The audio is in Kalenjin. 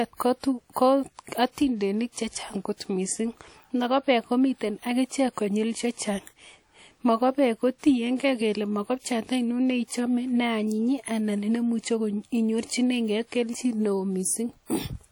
ko atindonik chechang kot mising. Mokobek komitei akichek konyil chechang. Mokobek kotiengei kele mokobchat aino neichame ne anyiny anan neimuchei inyorchinegei keljin neo mising.